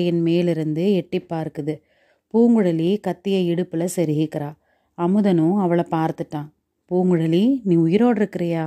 மேலிருந்து எட்டி பார்க்குது பூங்குழலி கத்தியை இடுப்பில் செருகிக்கிறா அமுதனும் அவளை பார்த்துட்டான் பூங்குழலி நீ உயிரோடு இருக்கிறியா